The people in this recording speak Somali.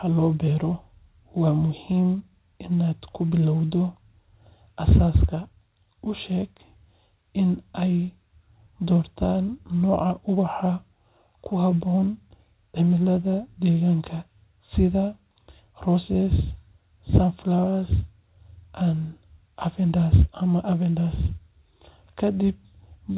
loo beero, waa muhiim in aad ku bilowdo aasaaska. U sheeg in ay doortaan nooca ubaxa ku habboon cimilada deegaanka, sida roses, sunflowers, ama lavender. Kadib,